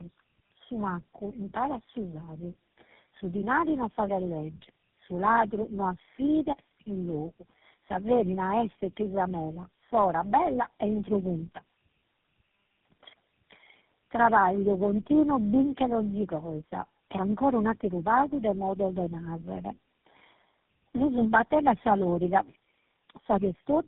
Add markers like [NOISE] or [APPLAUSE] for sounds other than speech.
su maccu imparat su sabiu, su dinari non faghet legge. Su ladru non at fide in logu, sa femina est chei sa mela, fora bella, e intro punta [LAUGHS] trabagliu continu binchet ogni cosa. E ancora un’atteru pagu de modos de narrere. Lu sun battende a sa loriga, faghes totu